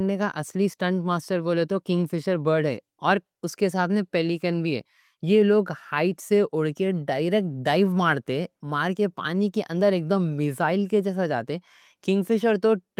کا اصلی سٹنٹ ماسٹر بولے تو کِنگ فِشر برڈ ہے۔ اور اس کے ساتھ میں پیلیکن بھی ہے یہ لوگ ہائٹ سے اڑ کے ڈائیو مار دیتے۔ مار کے پانی کے اندر ایکدم میزائل کے جیسا جاتے۔ کنگ فشر تو